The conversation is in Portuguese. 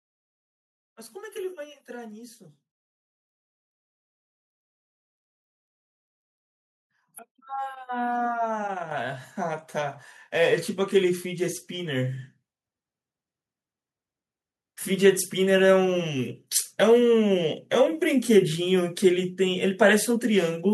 Mas como é que ele vai entrar nisso? Ah, ah, tá. É, é tipo aquele fidget spinner. Fidget spinner é um, é um, é um brinquedinho que ele tem. Ele parece um triângulo,